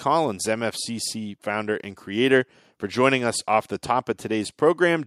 Collins, MFCC founder and creator, for joining us off the top of today's program